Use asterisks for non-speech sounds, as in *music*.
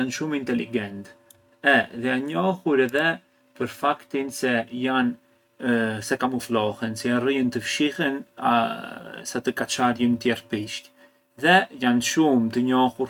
janë shumë inteligentë e janë njohur edhe për faktin se janë *hesitation* se kamuflohen, se jarrëjën të fshihen sa të kaçarjën tjerë pishqë, dhe janë shumë të njohur